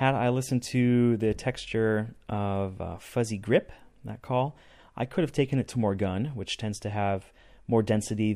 Had I listened to the texture of uh, Fuzzy Grip, that call, I could have taken it to Morgon, which tends to have more density